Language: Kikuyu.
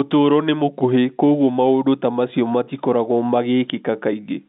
Ũtũũro nĩ mũkuhĩ, kwoguo maũndũ ta macio matikoragwo magĩkĩka kaingĩ.